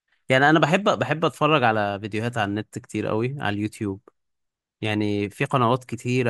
يعني انا بحب بحب اتفرج على فيديوهات على النت كتير قوي على اليوتيوب يعني في قنوات كتيرة